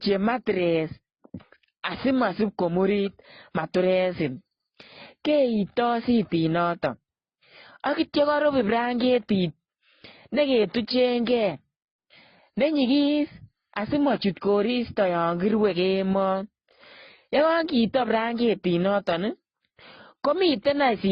[mattress] asimasiib komuriit mattressit keitaah sitit notoon ak yeityaan koriib branketit neke tugeengei nenyigis asimachuut koristoi yaan kirue kemoi yaan kitaam iruen ibrakentit notoon ii komiteen aany